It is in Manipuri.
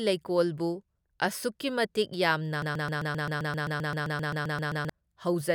ꯂꯩꯀꯣꯜꯕꯨ ꯑꯁꯨꯛꯀꯤ ꯃꯇꯤꯛ ꯌꯥꯝꯅ ꯍꯧꯖꯔꯛꯏ꯫